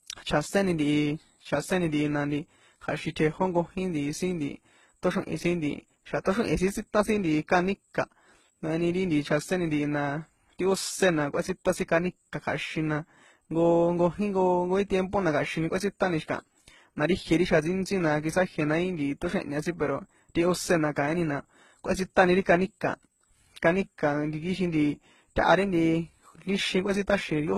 chjaséni ntihi chjaséni ntihi na nti kja̱xin tjejó nkojín sin nti tóxrihi̱n sin nti xa tóxrihi̱n sin tsítan sin nti kanica̱ noheni noheni ri nti chjaséni ntihi na ti ósé na kꞌuétsitani sin kanika̱ kja̱xin na jnko jnkojin jnkojín tiempo na kja̱xini kꞌuétsitani xi̱kaha na ri jie ri xjan ntsíntsi na quizá ijie na í nti tóxrièhña sin pero ti ósé na kaíni na kꞌuétsitani ri kaníka̱ a kaníka̱ nti kixin nti táha ri nti líxin kꞌuétsitaxi̱n